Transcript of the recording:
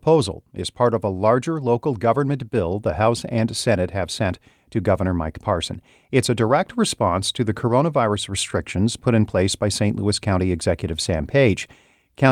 proposal is part of a larger local government bill the House and Senate have sent to Governor Mike Parson. It's a direct response to the coronavirus restrictions put in place by St. Louis County Executive Sam Page.